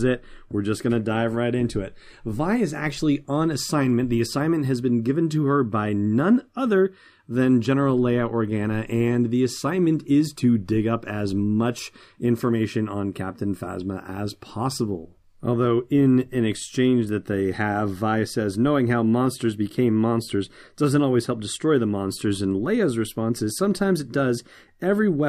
it. We're just going to dive right into it. Vi is actually on assignment. The assignment has been given to her by none other than General Leia Organa, and the assignment is to dig up as much information on Captain Phasma as possible. Although, in an exchange that they have, Vi says, knowing how monsters became monsters doesn't always help destroy the monsters, and Leia's response is, sometimes it does. Every weapon